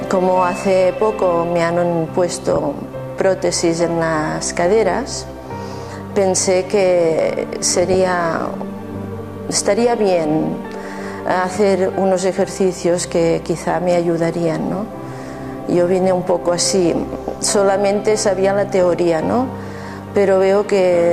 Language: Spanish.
Como hace poco me han puesto prótesis en las caderas, pensé que sería, estaría bien hacer unos ejercicios que quizá me ayudarían. ¿no? Yo vine un poco así, solamente sabía la teoría, ¿no? pero veo que,